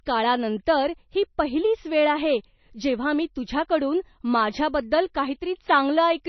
काळानंतर ही पहिलीच वेळ आहे जेव्हा मी तुझ्याकडून माझ्याबद्दल काहीतरी चांगलं